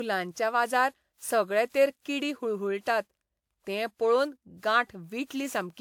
फुलांच्या व्हाजार सगळेतेर किडी हुळहूळटात तें पळोवन गांठ विटली सामकी.